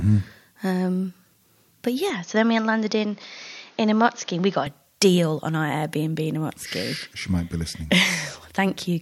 Mm-hmm. Um, but yeah, so then we landed in in Imotski. And we got a deal on our Airbnb in Imotski. She might be listening. Thank you,